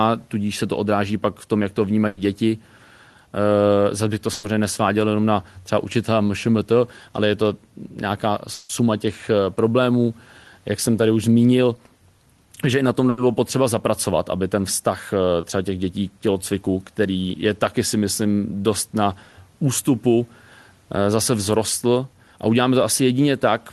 tudíž se to odráží pak v tom, jak to vnímají děti. E, eh, zase bych to samozřejmě nesváděl jenom na třeba učitele MŠMT, ale je to nějaká suma těch eh, problémů jak jsem tady už zmínil, že i na tom by bylo potřeba zapracovat, aby ten vztah eh, třeba těch dětí k tělocviku, který je taky si myslím dost na ústupu, eh, zase vzrostl. A uděláme to asi jedině tak,